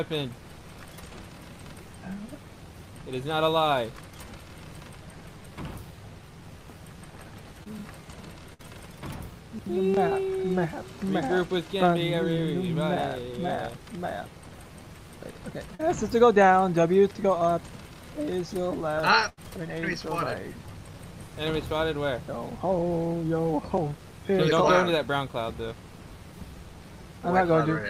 weapon. It is not a lie. Map, map, map. Regroup with Gambi, everybody. Map, map, map. Okay, S is to go down, W is to go up, A is to go left, ah, and A is enemy to go right. Enemy spotted where? Yo ho, yo ho. Hey, so don't go into that brown cloud though. I'm not going